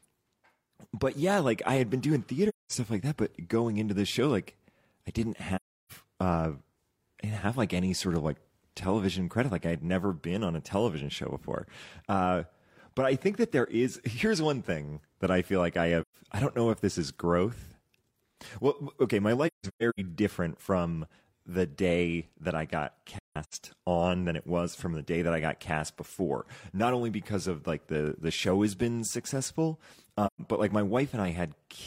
but yeah, like I had been doing theater stuff like that, but going into this show, like I didn't have, uh, I didn't have like any sort of like television credit. Like i had never been on a television show before. Uh, but I think that there is, here's one thing that I feel like I have, I don't know if this is growth. Well, okay, my life is very different from the day that I got cast on than it was from the day that I got cast before. Not only because of like the the show has been successful, um, but like my wife and I had